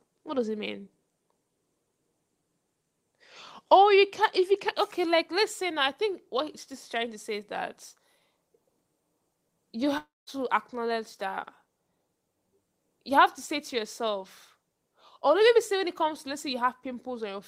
What does it mean? Oh, you can't if you can't. Okay, like listen. I think what it's just trying to say is that you have to acknowledge that. You have to say to yourself, or maybe say when it comes to let's say you have pimples on your